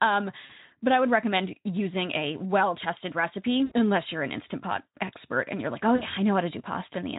Um, but I would recommend using a well tested recipe unless you're an Instant Pot expert and you're like, oh yeah, I know how to do pasta in the